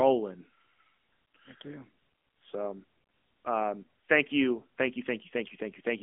rolling. Thank you. So, um, thank you, thank you, thank you, thank you, thank you, thank